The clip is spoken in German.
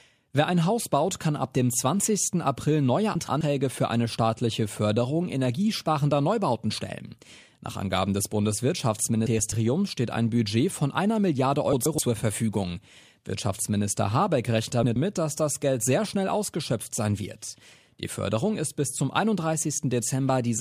Wer ein Haus baut, kann ab dem 20. April neue Anträge für eine staatliche Förderung energiesparender Neubauten stellen. Nach Angaben des Bundeswirtschaftsministeriums steht ein Budget von einer Milliarde Euro zur Verfügung. Wirtschaftsminister Habeck rechnet damit, dass das Geld sehr schnell ausgeschöpft sein wird. Die Förderung ist bis zum 31. Dezember dieses